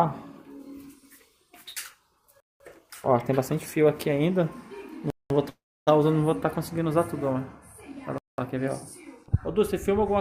Ó, tem bastante fio aqui ainda. Não vou estar tá usando, não vou estar tá conseguindo usar tudo, ó. Olha lá, quer ver, ó. Ô, Du, você filma alguma